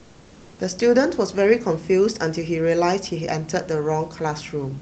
the student was very confused until he realised he entered the wrong classroom